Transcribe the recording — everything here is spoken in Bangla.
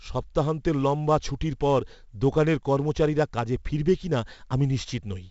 সপ্তাহান্তের লম্বা ছুটির পর দোকানের কর্মচারীরা কাজে ফিরবে কিনা আমি নিশ্চিত নই!